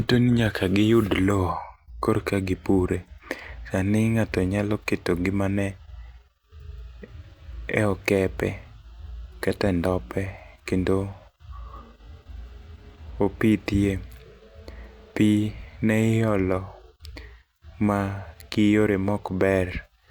rito ni nyaka giyud lowo korka gipure. Sani ng'ato nyalo keto ngimane e okepe kata e ndope kendo opithie. Pii ne iolo ma giyore mok ber